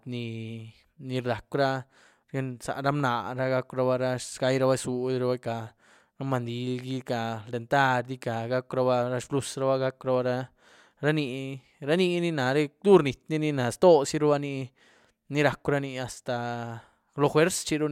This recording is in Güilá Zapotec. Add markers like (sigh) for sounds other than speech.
ni-ni racwra zara mna (unintelligible) gac´ruba, gairaba zudyraba, ica ra mandil, ica dentary, gac´ruba ra blus, gac´ruba ra ní, ra niní nare dur rnyiet´nina nare, ztózi ruba ni racw´rani hasta lo juerz chiruni